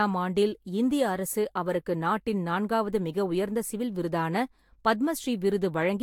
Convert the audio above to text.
ஆண்டில், இந்திய அரசு அவருக்கு நாட்டின் நான்காவது மிக உயர்ந்த சிவில் விருதான பத்மஸ்ரீ விருது வழங்கி